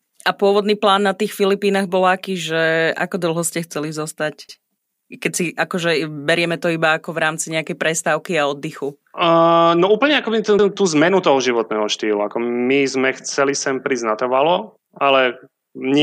A pôvodný plán na tých Filipínach bol aký, že ako dlho ste chceli zostať? Keď si akože berieme to iba ako v rámci nejakej prestávky a oddychu. Uh, no úplne ako tú zmenu toho životného štýlu. Ako my sme chceli sem prísť trvalo, ale nie